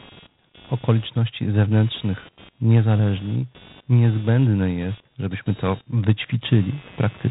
okoliczności zewnętrznych niezależni, niezbędne jest, żebyśmy to wyćwiczyli w praktyce